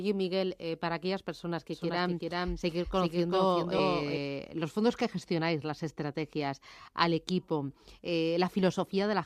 oye, Miguel, eh, para aquellas personas que quieran seguir conociendo eh, los fondos que gestionáis, las estrategias, al equipo, la filosofía de la